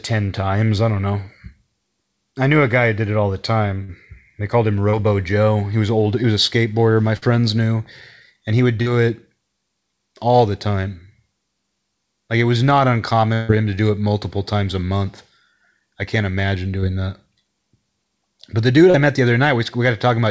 ten times. I don't know. I knew a guy who did it all the time. They called him Robo Joe. He was old. He was a skateboarder. My friends knew, and he would do it all the time. Like it was not uncommon for him to do it multiple times a month. I can't imagine doing that. But the dude I met the other night, we, we got to talking about